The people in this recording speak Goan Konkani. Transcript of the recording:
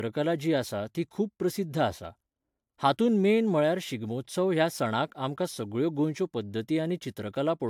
चित्रकला जी आसा ती खूब प्रसिद्ध आसा. हातूंत मेन म्हळ्यार शिगमोत्सव ह्या सणाक आमकां सगळ्यो गोंयच्यो पद्दती आनी चित्रकला